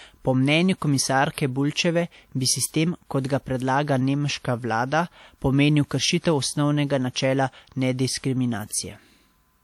Po mnenju komisarke Bulčeve bi sistem, kot ga predlaga nemška vlada, pomenil kršitev osnovnega načela nediskriminacije.